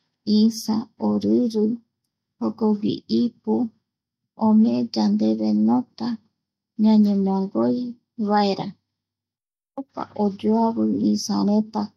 isa oriri jokogui ipu omee yandeve nota ñañemongoi yaeve opa oyoavi isareta